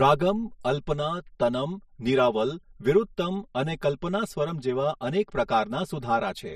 રાગમ, અલ્પના, તનમ, નિરાવલ, વિરુત્તમ અને કલ્પનાસ્વરમ જેવા અનેક પ્રકારના સુધારા છે.